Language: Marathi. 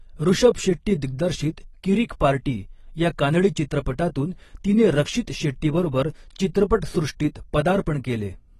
ऋषभ शेट्टी दिग्दर्शित 'किरीक पार्टी' या कानडी चित्रपटातून तिने रक्षित शेट्टीबरोबर चित्रपटसृष्टीत पदार्पण केले.